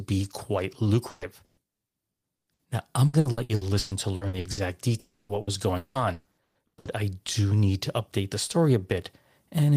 be quite lucrative. Now, I'm going to let you listen to learn the exact details what was going on, but I do need to update the story a bit and